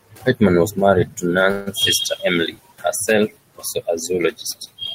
Whitman was married to Nunn's sister Emily, herself also a zoologist.